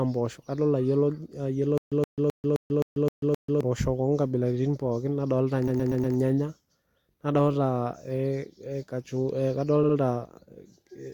mposho, adolta yellow mposhok onkabilaritin , nadolta irnyanya adolta ee adolta